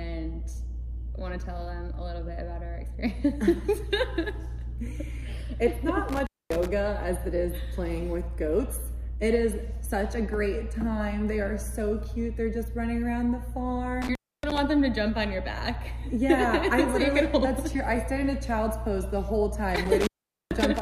and want to tell them a little bit about our experience. it's not yoga as it is playing with goats. It is such a great time. They are so cute. They're just running around the farm. want them to jump on your back. Yeah, I so you that's true. I stayed in a child's pose the whole time on